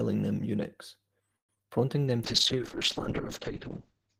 selling them Unix, prompting them to sue for slander of title.